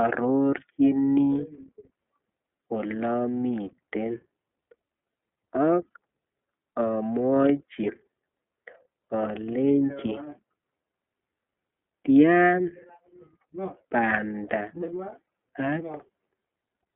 aarorchichini Ole amiten ak amwachi alenji tian banda ak